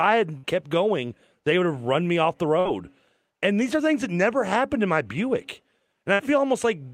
I had kept going, they would have run me off the road. And these are things that never happened in my Buick. And I feel almost like